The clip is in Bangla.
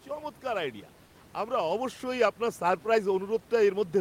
চমৎকার আইডিয়া! আমরা অবশ্যই আপনার সারপ্রাইজ অনুরোধটা এর মধ্যে